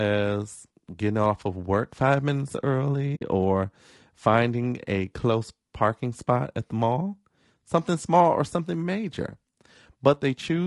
as getting off of work five minutes early or finding a close parking spot at the mall, something small or something major. But they choose